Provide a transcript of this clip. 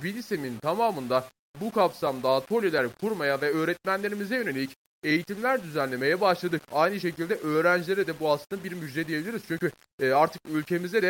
bilisemin tamamında bu kapsamda atölyeler kurmaya ve öğretmenlerimize yönelik eğitimler düzenlemeye başladık. Aynı şekilde öğrencilere de bu aslında bir müjde diyebiliriz. Çünkü e, artık ülkemizde de